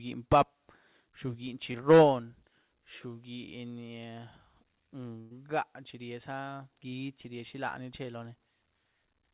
páp', xiobgyín chirron, xiobgyín ngá chi ryieza giíedy chi ríéh xilaní chie loóni.